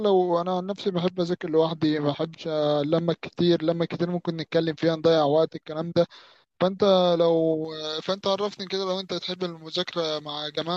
لو انا عن نفسي بحب اذاكر لوحدي ما بحبش آه، لما كتير لما كتير ممكن نتكلم فيها نضيع وقت الكلام ده فانت لو فانت عرفني كده لو انت تحب المذاكرة مع جماعة